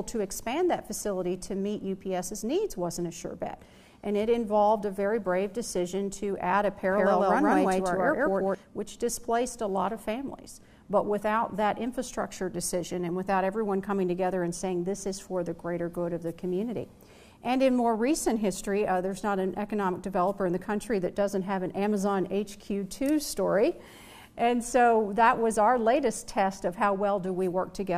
to expand that facility to meet UPS's needs wasn't a sure bet. And it involved a very brave decision to add a parallel runway to our airport, which displaced a lot of families. But without that infrastructure decision and without everyone coming together and saying this is for the greater good of the community, and in more recent history, uh, there's not an economic developer in the country that doesn't have an Amazon HQ2 story. And so that was our latest test of how well do we work together